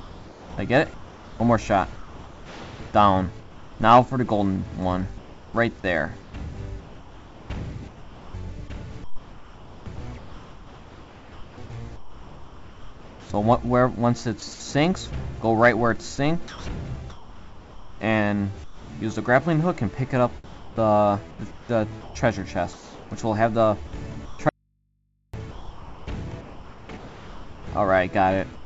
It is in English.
Did I get it? One more shot. Down. Now for the golden one. Right there. So what, where once it sinks, go right where it sinks, and use the grappling hook and pick it up the, the, the treasure chest, which will have the Alright, got it.